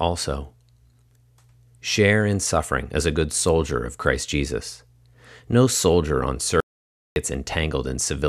also. Share in suffering as a good soldier of Christ Jesus. No soldier on service gets entangled in civilian